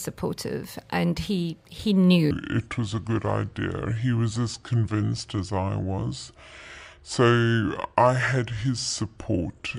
supportive, and he he knew it was a good idea. He was as convinced as I was, so I had his support